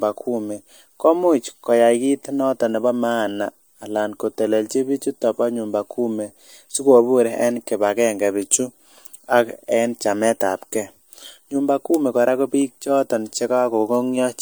Kumi komuch koyai kit noton Nebo maana anan kotelenji bichuton ba nyumba Kumi sikobur en kibagenge buchu aknen chamet ab gei nyumba Kumi koraa Koba bik chotet kagogongia